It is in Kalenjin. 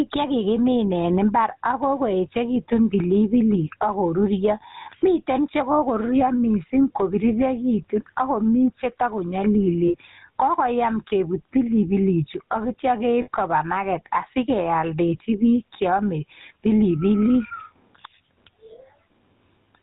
chekikimin en imbar ak kikoyechekitun pilipilik ak koruryo miten chekokoruryo missing kopirirekitun ak komii cheto konyolilen, kokoyam kebut pilipilik chuu ak ityo keib koba [ca]market asikeoldechi bik cheome pilipilik.